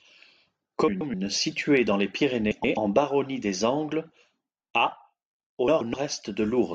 Commune située dans les Pyrénées en baronnie des Angles, à au nord-est de Lourdes.